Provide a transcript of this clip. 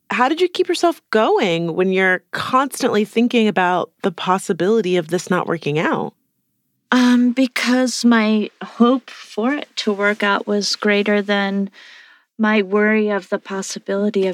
How did you keep yourself going when you're constantly thinking about the possibility of this not working out? Um, because my hope for it to work out was greater than my worry of the possibility